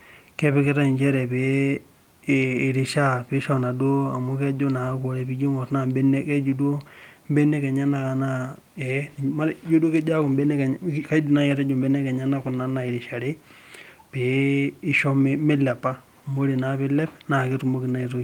kepikitai njere pee irishaa peisho naaduo amuu kejo naaku ore naa piijo aing'or naa imbenek keji duo imbenek enyena enaa eee ijo duo kaidim naai atejo imbenek enyena kuna nairishaari, pee isho milepa amuu ore naa piilep naa ketumoki naa ayoishuyu